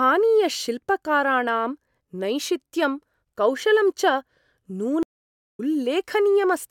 स्थानीयशिल्पकाराणां नैशित्यं, कौशलं च नूनम् उल्लेखनीयम् अस्ति।